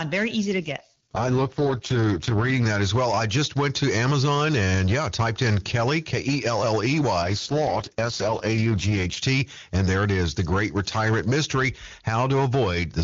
Very easy to get. I look forward to to reading that as well. I just went to Amazon and yeah, typed in Kelly K E L L E Y Slaught S L A U G H T, and there it is, the Great Retirement Mystery: How to Avoid the